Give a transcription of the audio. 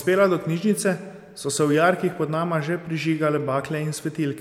prispela do knjižnice, so se v jarkih pod nama že prižigale bakle in svetilke.